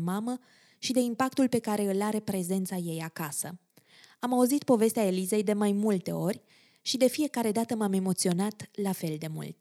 mamă și de impactul pe care îl are prezența ei acasă. Am auzit povestea Elizei de mai multe ori și de fiecare dată m-am emoționat la fel de mult.